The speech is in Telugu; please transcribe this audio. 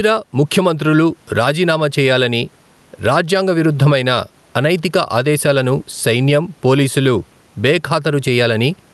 ముఖ్యమంత్రులు రాజీనామా చేయాలని, రాజ్యాంగ విరుద్ధమైన, అనైతిక ఆదేశాలను సైన్యం, పోలీసులు బేఖాతరు చేయాలని